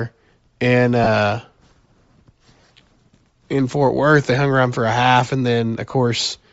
in uh, in Fort Worth, they hung around for a half, and then, of course,